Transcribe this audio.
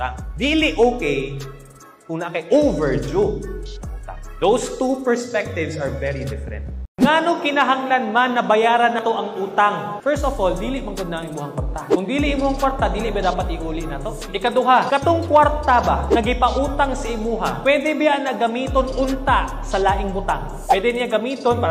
Dili okay kung na kay overdue. Those two perspectives are very different. Ngano kinahanglan man na bayaran na to ang utang? First of all, dili man gud na ang imuhang kwarta. Kung dili imong kwarta, dili ba dapat iuli na to? Ikaduha, katong kwarta ba nagipautang si imuha? Pwede ba na gamiton unta sa laing butang? Pwede niya gamiton para